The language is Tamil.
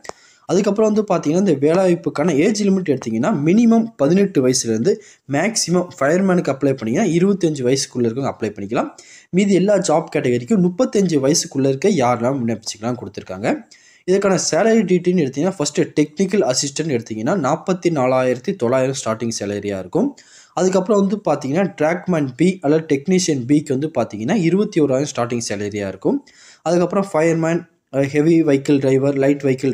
அதுக்கப்புறம் வந்து பார்த்தீங்கன்னா இந்த வேலைவாய்ப்புக்கான ஏஜ் லிமிட் எடுத்திங்கன்னா மினிமம் பதினெட்டு வயசுலேருந்து மேக்ஸிமம் ஃபயர்மேனுக்கு அப்ளை பண்ணிங்கன்னா இருபத்தஞ்சு வயசுக்குள்ளே இருக்கவங்க அப்ளை பண்ணிக்கலாம் மீதி எல்லா ஜாப் கேட்டகரிக்கும் முப்பத்தஞ்சு வயசுக்குள்ளே இருக்க யாரெல்லாம் விண்ணப்பிச்சிக்கலாம் கொடுத்துருக்காங்க இதுக்கான சேலரி டீட்டெயில்னு எடுத்திங்கன்னா ஃபஸ்ட்டு டெக்னிக்கல் அசிஸ்டன்ட் எடுத்திங்கன்னா நாற்பத்தி நாலாயிரத்தி தொள்ளாயிரம் ஸ்டார்டிங் சேலரியாக இருக்கும் அதுக்கப்புறம் வந்து பார்த்தீங்கன்னா ட்ராக்மேன் பி அல்லது டெக்னீஷியன் பிக்கு வந்து பார்த்தீங்கன்னா இருபத்தி ஓராயிரம் ஸ்டார்டிங் சேலரியாக இருக்கும் அதுக்கப்புறம் fireman heavy vehicle driver light vehicle